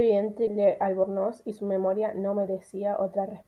evidente de Albornoz y su memoria no merecía otra